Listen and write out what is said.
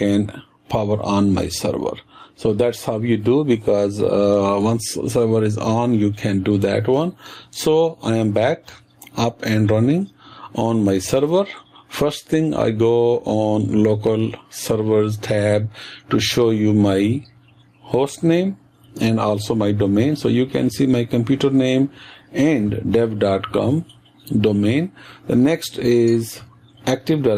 can power on my server. So that's how you do because uh, once server is on, you can do that one. So I am back up and running on my server first thing I go on local servers tab to show you my host name and also my domain. So you can see my computer name and dev.com domain. The next is Active